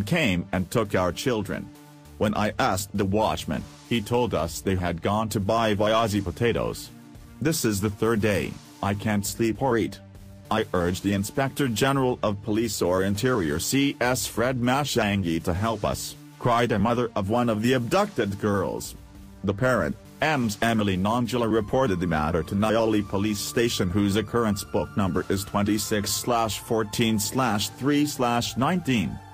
came and took our children. When I asked the watchman, he told us they had gone to buy Vyazi potatoes. This is the third day, I can't sleep or eat. I urge the Inspector General of Police or Interior CS Fred Matiang'i to help us, cried a mother of one of the abducted girls. The parent, Ms. Emily Nongula reported the matter to Nyali Police Station whose occurrence book number is 26-14-3-19.